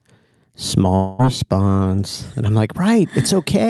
small response. And I'm like, right, it's okay.